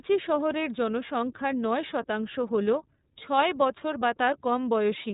শহরের জনসংখ্যার নয় শতাংশ হল ছয় বছর বা তার কম বয়সী।